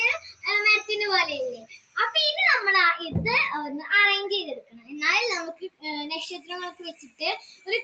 മരത്തിന് പോലെയല്ലേ നക്ഷത്രങ്ങളൊക്കെ വെച്ചിട്ട് ഒരു